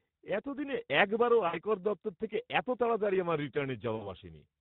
এতদিনে একবারও আয়কর দপ্তর থেকে এত তাড়াতাড়ি আমার রিটার্নের জবাব আসেনি!